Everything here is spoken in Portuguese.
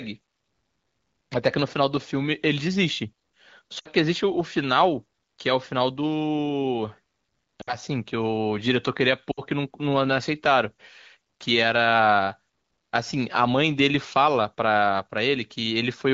Até que no final do filme ele desiste. Só que existe o, o final, que é o final do é assim, que o diretor queria pôr que não, não não aceitaram, que era Assim, a mãe dele fala pra, pra ele que ele foi